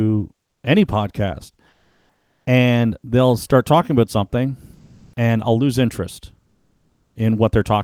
to any podcast and they'll start talking about something and I'll lose interest in what they're talking